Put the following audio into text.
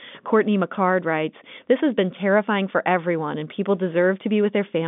Courtney McCard writes This has been terrifying for everyone, and people deserve to be with their